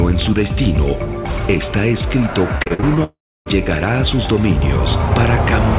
en su destino está escrito que un llegará a sus dominios para